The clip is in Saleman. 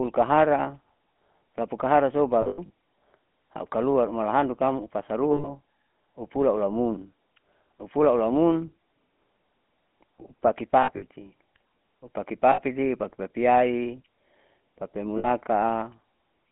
kahara lapu kara sou baru uakalua umala handukam pasaluao upula ulamun, upula ulamun u pake papiti upakr papiti pake papiayi papiayi mulaka